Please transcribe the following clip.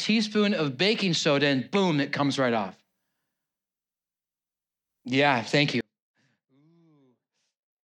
teaspoon of baking soda, and boom, it comes right off. Yeah, thank you. Ooh,